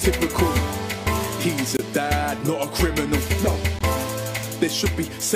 typical. He's a dad, not a criminal. No. They should be